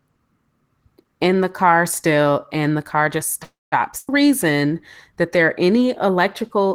in the car still, and the car just stops. reason that there are any electrical